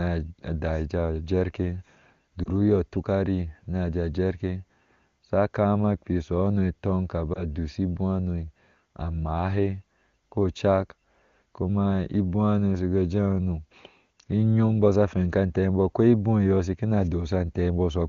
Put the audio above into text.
ma dai naja jerke sa kama kpe soihono ton ga baba doshi ibouhanu amahɛ ko chek kuma ibouhenu ga jebɔɔno akwai ibounyɔɔ kana alosa afeh bɔɔ